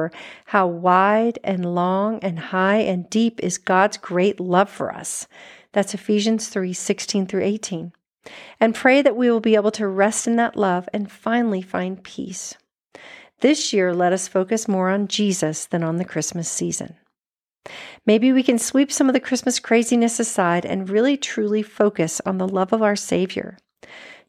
how wide and long and high and deep is God's great love for us. That's Ephesians 3 16 through 18. And pray that we will be able to rest in that love and finally find peace. This year, let us focus more on Jesus than on the Christmas season. Maybe we can sweep some of the Christmas craziness aside and really truly focus on the love of our Savior.